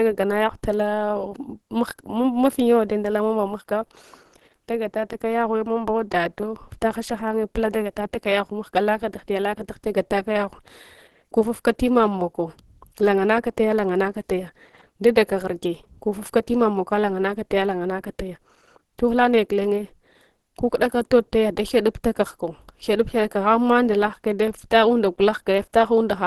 gaganat yagh t ala mghga mafi yawa de nda ala man mghga da gatataka yaghwa mamabo dado vita hashahan pita da gatataka yashwa laka dahchiya laka dahchiya gatata yagh kufutka tima moka langawaka taya langarna taya dadaka ghoge kutuka tina moka langanaka taya langana taya tuchula naya glenye kukdaka tod taya da ghyadad taka ghgo ghyadad ghyadaka aga mandala ghgaya daf vita umla gulla ghga vita umla haha